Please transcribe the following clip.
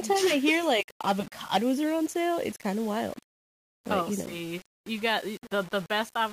I hear like avocados are on sale, it's kind of wild. But, oh, you know. see, you got the the best